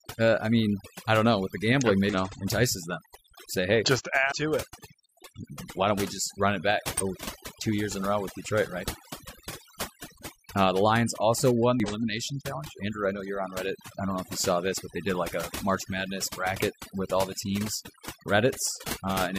uh, I mean, I don't know. With the gambling, maybe know entices them. Say, hey, just added to it. Why don't we just run it back? Go two years in a row with Detroit, right? Uh, the Lions also won the Elimination Challenge. Andrew, I know you're on Reddit. I don't know if you saw this, but they did like a March Madness bracket with all the teams' Reddits, uh, and